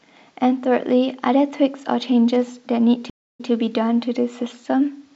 and thirdly are there tweaks or changes that need to be done to the system